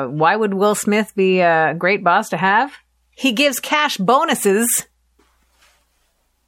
why would Will Smith be a great boss to have? He gives cash bonuses.